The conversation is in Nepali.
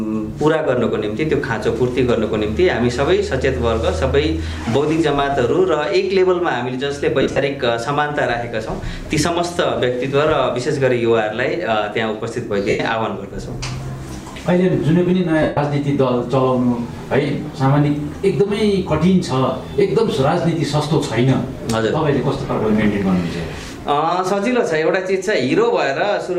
पुरा गर्नुको निम्ति त्यो खाँचो पूर्ति गर्नुको निम्ति हामी सबै सचेत वर्ग सबै बौद्धिक जमातहरू र एक लेभलमा हामीले जसले वैचारिक समाज समानता राखेका छौँ ती समस्त व्यक्तित्व र विशेष गरी युवाहरूलाई त्यहाँ उपस्थित भइदिने आह्वान गर्दछौँ अहिले जुनै पनि नयाँ राजनीति दल चलाउनु है सामान्य एकदमै कठिन छ एकदम राजनीति सस्तो छैन हजुर तपाईँले कस्तो प्रकारले मेन्टेन गर्नुहुन्छ सजिलो छ एउटा चिज छ हिरो भएर सुरु